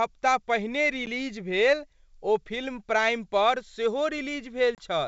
हफ्ता पहिने रिलीज भेल ओ फिल्म प्राइम पर सेहो रिलीज भेल छल!